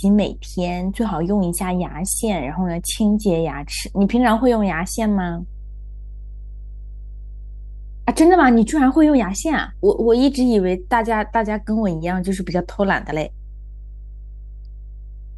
每天最好用一下牙线，然后呢清洁牙齿。你平常会用牙线吗？啊，真的吗？你居然会用牙线啊？我我一直以为大家大家跟我一样，就是比较偷懒的嘞。